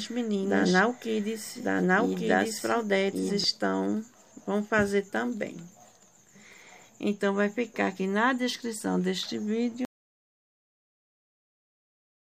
meninas da Naukides e das Fraudetes estão, vão fazer também. Então, vai ficar aqui na descrição deste vídeo